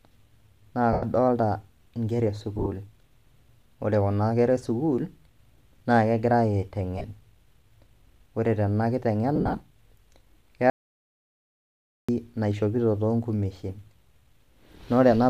naa kadolita inkera e school ore kuna kera e school naa kegirae aiteng'en ore tena kiteng'ena keeta naishopito toonkumeshin naa ore ena